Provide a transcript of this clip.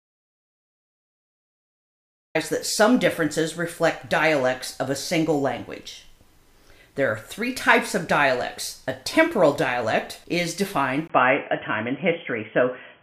recognize that some differences reflect dialects of a single language. There are three types of dialects. A temporal dialect is defined by a time in history. So